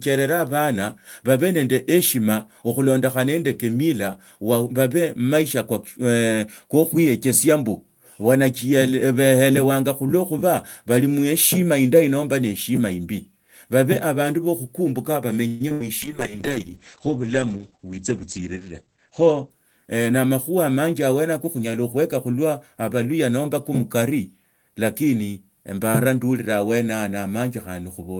mucherera abana babe nande eheshima okhulo ndokha nznde kumila oaugabe amaisha kokhuiyechisia mbu beholewanga khulwa khuba bali muheshima indahi nombe neheshima imbi babe abandon ba khukumbela bamanye mu heshima indahi kho bulamu buitsa butsirire kho naamakhuha amanji abwene yahoo ko khunyala khuek khulwa abaluhya naomba ko mukari lakini embaraa andorilaa abwene yahoo na amanji khandi khubole